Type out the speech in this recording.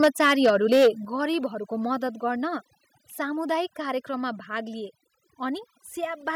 कर्मचारीहरूले गरिबहरूको मद्दत गर्न सामुदायिक कार्यक्रममा भाग लिए अनि स्याबासी